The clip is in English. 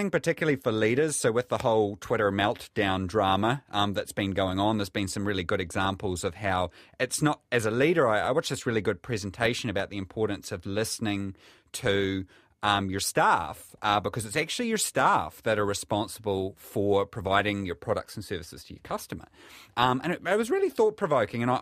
particularly for leaders. So, with the whole Twitter meltdown drama um, that's been going on, there's been some really good examples of how it's not, as a leader, I, I watched this really good presentation about the importance of listening to um, your staff uh, because it's actually your staff that are responsible for providing your products and services to your customer. Um, and it, it, was really thought provoking, and